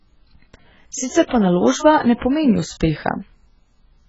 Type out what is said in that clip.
Sicer pa naložba ne pomeni uspeha.